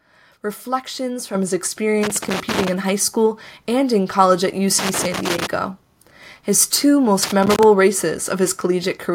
reflections from his experience competing in high school and in college at UC San Diego, his two most memorable races of his collegiate